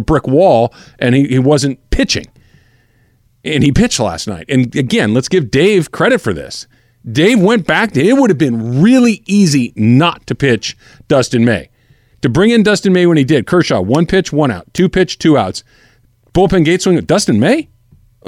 brick wall, and he, he wasn't pitching. And he pitched last night. And again, let's give Dave credit for this. Dave went back to it would have been really easy not to pitch Dustin May. To bring in Dustin May when he did, Kershaw, one pitch, one out, two pitch, two outs. Bullpen gate swing, Dustin May?